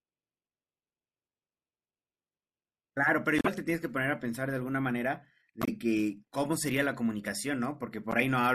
claro, pero igual te tienes que poner a pensar de alguna manera de que cómo sería la comunicación, ¿no? Porque por ahí no